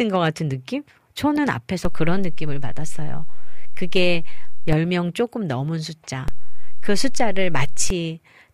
것 같은 느낌? 저는 앞에서 그런 느낌을 받았어요. 그게 10명 조금 넘은 숫자. 그 숫자를 마치